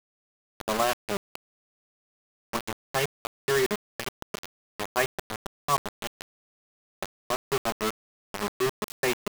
and the last page number. When you type a period or space again, your hyphen will become an en dash but you must remember to remove the spaces